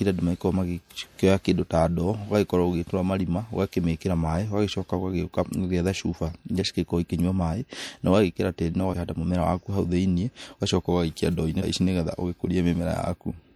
andũ magĩkoragwo magĩkĩoya kĩndũ ta ndoo ũgakorwo ũgĩĩtũra marima, ũgakĩmĩkĩra maĩ, ũgagĩcoka ũgagĩũka ũgetha cuba iria cikoragwo igĩkĩnyua maĩ, na ũgagĩkĩra tĩri na ũgakĩhanda mũmera waku hau thĩinĩ ũgacoka ũgagĩikia ndoo-inĩ ici nĩgetha ũgĩkũrie mĩmera yaku.